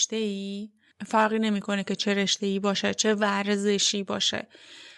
رشته‌ای فرقی نمیکنه که چه رشته‌ای باشه چه ورزشی باشه